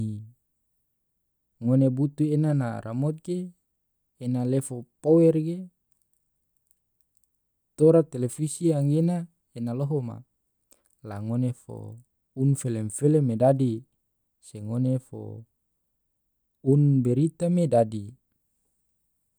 ngone butu ena na remot ge ena lefo power ge tora televise angge ena loho ma, la ngone fo uni felem-felem me dadi se ngone fo uni barita me dadi.